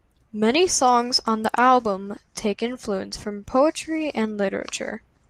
Many songs on the album take influence from poetry and literature.